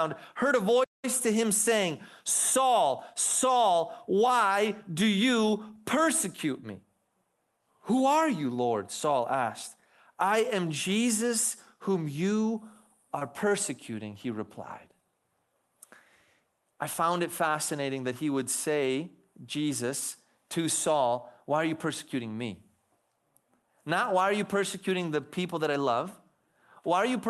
heard a voice to him saying, Saul, Saul, why do you persecute me? Who are you, Lord? Saul asked. I am Jesus whom you are persecuting, he replied. I found it fascinating that he would say, Jesus, to Saul, Why are you persecuting me? Not why are you persecuting the people that I love? Why are you